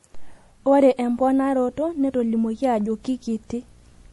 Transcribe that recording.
ore emponaroto netolimuoki ajo kikiti.